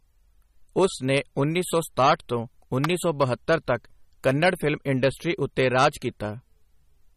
ਉਸ ਨੇ ਉੱਨੀ ਸੌ ਸਤਾਹਠ ਤੋਂ ਉੱਨੀ ਸੌ ਬਹੱਤਰ ਤੱਕ ਕੰਨੜ ਫਿਲਮ ਇੰਡਸਟਰੀ ਉੱਤੇ ਰਾਜ ਕੀਤਾ।